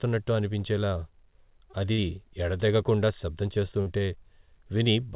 అనిపించేలా అది ఎడతెగకుండా శబ్దం చేస్తూంటే విని